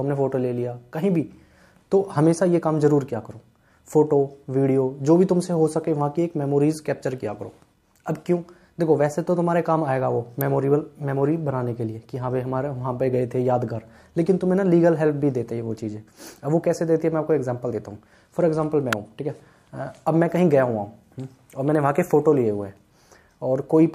हमने फ़ोटो ले लिया कहीं भी तो हमेशा ये काम ज़रूर क्या करो फ़ोटो वीडियो जो भी तुमसे हो सके वहाँ की एक मेमोरीज़ कैप्चर किया करो अब क्यों देखो वैसे तो तुम्हारे काम आएगा वो मेमोरेबल मेमोरी बनाने के लिए कि हाँ भाई हमारे वहाँ पे गए थे यादगार लेकिन तुम्हें ना लीगल हेल्प भी देते हैं वो चीज़ें अब वो कैसे देती है मैं आपको एग्जांपल देता हूँ फॉर एग्जांपल मैं हूँ ठीक है अब मैं कहीं गया हुआ हूँ हम्म, और मैंने वहाँ के फ़ोटो लिए हुए हैं और कोई